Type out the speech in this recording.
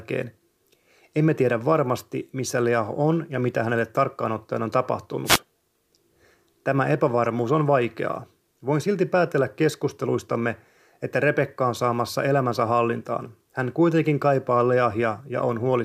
jälkeen? Emme tiedä varmasti, missä Leah on ja mitä hänelle tarkkaan ottaen on tapahtunut. Tämä epävarmuus on vaikeaa. Voin silti päätellä keskusteluistamme, että Rebekka on saamassa elämänsä hallintaan. Hän kuitenkin kaipaa Leahia ja on